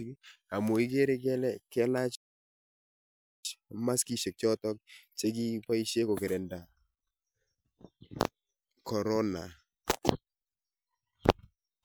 amun ikere kelee kailach maskishek chotok chekiboishe ko kirinda corona.